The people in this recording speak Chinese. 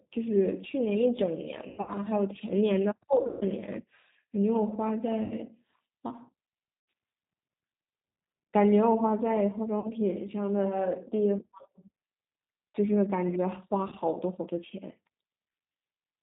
就是去年一整年吧，还有前年的后半年，感觉我花在感觉我花在化妆品上的地方，就是感觉花好多好多钱。